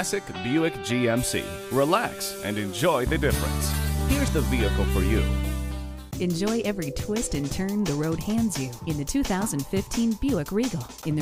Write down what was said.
classic Buick GMC. Relax and enjoy the difference. Here's the vehicle for you. Enjoy every twist and turn the road hands you in the 2015 Buick Regal. In the